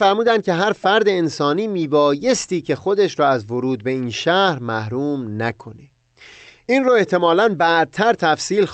فرمودند که هر فرد انسانی میبایستی که خودش را از ورود به این شهر محروم نکنه این رو احتمالا بعدتر تفصیل